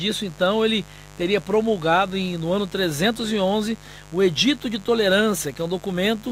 disso, então, ele teria promulgado em, no ano 311 o Edito de Tolerância, que é um documento